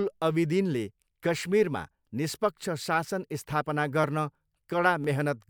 अबिदिनले कश्मीरमा निष्पक्ष शासन स्थापना गर्न कडा मेहनत